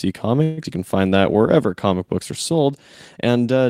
Comics. You can find that wherever comic books are sold. And uh,